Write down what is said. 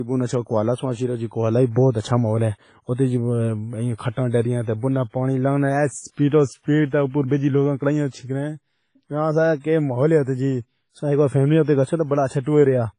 کالج والا شہر والا ہی بہت اچھا ماحول اے اوہ تیز ہی کھٹا ٹہریا تے پاݨی لگݨا سپیڈ تے سپیڈ تاں پر بھیجی لوک کلا کھیتر۔ میں دے ماحول عتی جی اک واری فیملی تک اچھا ٹور رہا۔